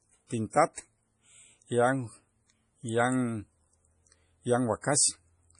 tintat yan- yan- yan wakax